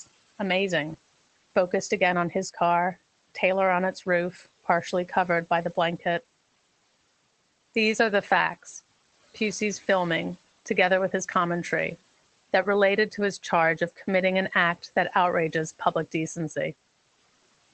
Amazing focused again on his car, Taylor on its roof, partially covered by the blanket. These are the facts Pusey's filming, together with his commentary, that related to his charge of committing an act that outrages public decency.